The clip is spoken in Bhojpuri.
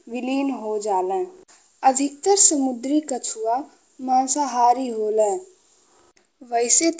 विलीन हो जाले। अधिकांश समुद्री कछुआ मांसाहारी होला। वैसे